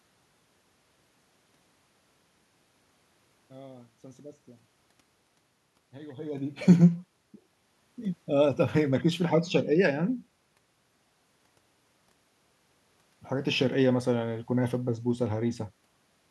اه سان سيباستيان ايوه هي دي اه طب مالكيش في الحلويات الشرقيه يعني الحاجات الشرقيه مثلا الكنافه البسبوسه الهريسه